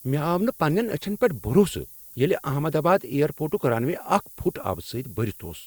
مےٚ آو نہٕ پننین أچھن پیٹھ بروسے ییلہِ احمد آباد ایئر پورٹٕٗک رن وے اکھ فٗٹ آبہٕ سۭتۍ برِتھ اوس ۔